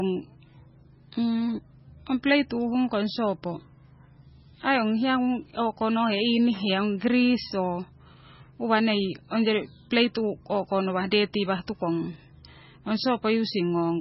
ong plate uuhung kong sopo aii ong hiya ngung o'konohe inihuhe ong grease oo uwah noi ongyori plate o'konawah deti wah tukong, ong sopo using